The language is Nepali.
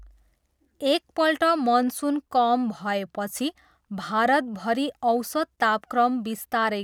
एकपल्ट मनसुन कम भएपछि, भारतभरि औसत तापक्रम बिस्तारै